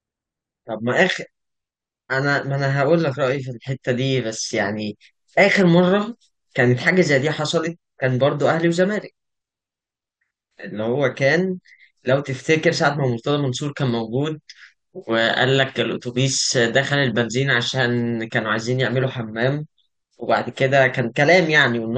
طب ما اخر انا ما انا هقول لك رايي في الحته دي بس يعني اخر مره كانت حاجه زي دي حصلت كان برضو اهلي وزمالك اللي هو كان لو تفتكر ساعة ما مرتضى منصور كان موجود وقال لك الأتوبيس دخل البنزين عشان كانوا عايزين يعملوا حمام وبعد كده كان كلام يعني وان